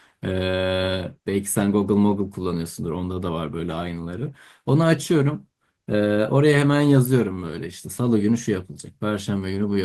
E, belki sen Google Mogul kullanıyorsundur, onda da var böyle aynıları. Onu açıyorum. Ee, oraya hemen yazıyorum böyle işte salı günü şu yapılacak, perşembe günü bu